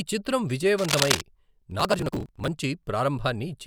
చిత్రం విజయవంతమై నాగార్జునకు మంచి ప్రారంభాన్ని ఇచ్చింది.